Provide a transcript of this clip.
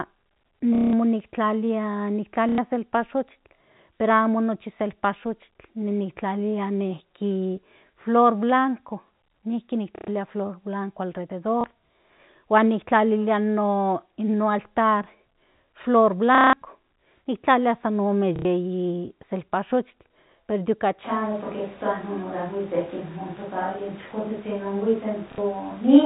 ne amo nikin tlalia niklalia zelpashochitl para amo nochi selpashochit flor blanco niklalia flor blanco alrededor guaniklalilia no altar flor blanco niklalia zan omene zelpashochitl perdio tlacha amo porque kitua non hora huitzen kintmontukaro yenchukotitsin non huitzen to ninos